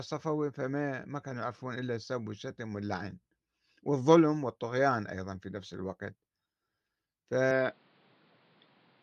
الصفوي فما ما كانوا يعرفون إلا السب والشتم واللعن والظلم والطغيان أيضا في نفس الوقت ف